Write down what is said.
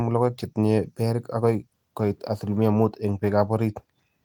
logoek che tinyei berik agoi koit asilimia muut eng' peekap orit